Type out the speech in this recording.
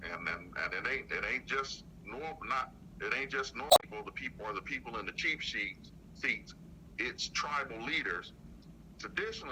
and then and it ain't it ain't just normal not it ain't just normal people. The people are the people in the cheap sheets seats. It's tribal leaders. Traditionally,